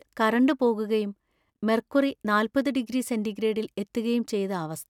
Current പോകുകയും mercury നാൽപ്പത് degree സെന്റിഗ്രേഡിൽ എത്തുകയും ചെയ്ത അവസ്ഥ!